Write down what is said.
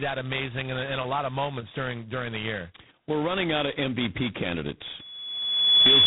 that amazing in a, in a lot of moments during during the year. We're running out of MVP candidates. Feels